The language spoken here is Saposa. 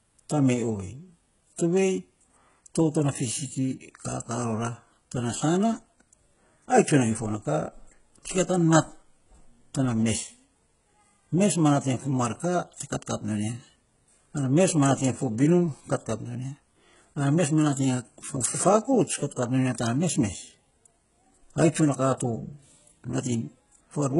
tamee ovei, tovei toto na fisiki kakaor rora, tana sana, ai tsun a gifon na kaa tsikia ta nat tana mes. Mes ma nating a fo mar ka, te katkat non ya, mes ma nating a fo binun katkat non ya ana mes ma nating a fo fi fakouts, katkat non ya tana mesmes, ai tsun a ka to nating faruak